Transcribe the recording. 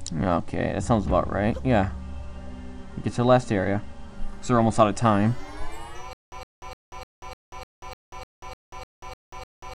Okay, that sounds about right. Yeah. We get to the last area. So we're almost out of time.